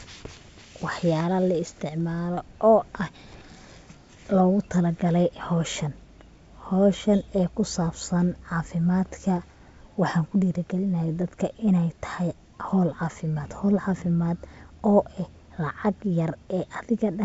wax yala la isticmaalo oo ah logu talagale howshan, howshan ee sababsan caafimadka waxan kudhiiri gelin lahay dadka inay tahay howl caafimad, howl caafimad oo eh lacag yar ee adiga